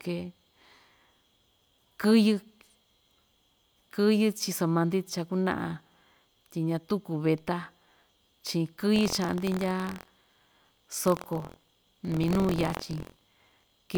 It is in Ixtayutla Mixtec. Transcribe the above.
kɨyɨ, kɨyɨ chiso maa‑ndi chakuna'a tyi ñatuu kuveta chi'in kɨyɨ cha'a‑ndi ndya soko minuu yachin